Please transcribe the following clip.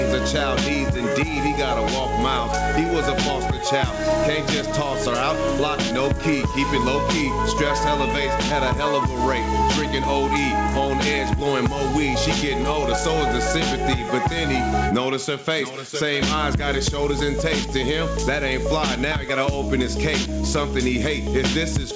a child needs. Indeed, he gotta walk miles. He was a foster child. Can't just toss her out. Block no key, keep it low key. Stress elevates at a hell of a rate. Drinking OD on edge, blowing more weed, she getting older, so is the sympathy. But then he notice her face. Same eyes, got his shoulders and taste. To him, that ain't fly. Now he gotta open his cake. Something he hate. Is this his